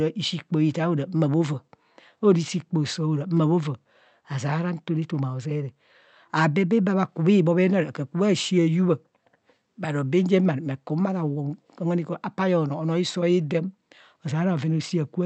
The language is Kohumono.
ishii itaa hora mabho vaa, arora ishii sub hora ma bho vaa, ozeara nto ra etoma ozeree. Abe bạạ baa kha ku bhibho bhe bhakeka shii bhayubya, bhanoo benjen bhakum ara bhuwong, apaa ye onoo, onoo hiso na edam ozeera bhoven ashii hakubha